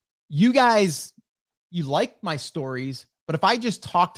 You guys you liked my stories, but if I just talked